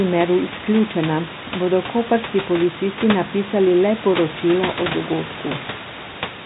primeru izključena, bodo koprski policisti napisali le poročilo o dogodku.